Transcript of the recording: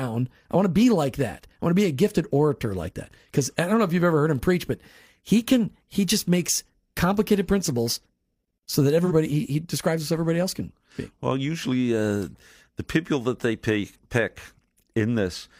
down. I want to be like that. I want to be a gifted orator like that. Because I don't know if you've ever heard him preach, but he can, he just makes complicated principles so that everybody, he, he describes as so everybody else can be. Well, usually uh, the people that they pay, pick in this